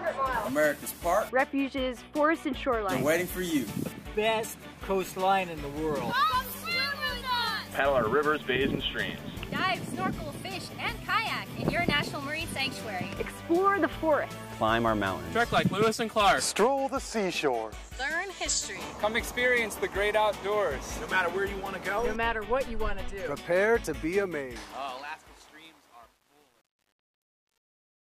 miles. America's park, refuges, forests, and shorelines. are waiting for you. The best coastline in the world. Come swim with us! Paddle our rivers, bays, and streams. Dive, snorkel, fish, and kayak in your National Marine Sanctuary. Explore the forest climb our mountains. Trek like Lewis and Clark. Stroll the seashore. Learn history. Come experience the great outdoors. No matter where you want to go. No matter what you want to do. Prepare to be amazed. Uh, Alaska streams are full of salmon. Come bike with us.